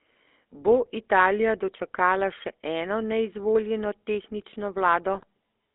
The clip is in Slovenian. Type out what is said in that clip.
Bo Italija dočakala še eno neizvoljeno tehnično vlado?